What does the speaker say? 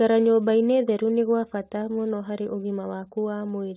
nyũmba-ĩnĩ theru nĩ kwa bata mũno harĩ ũgima waku wa mwĩrĩ.